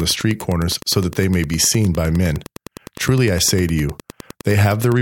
the street corners so that they may be seen by men. Truly I say to you, they have their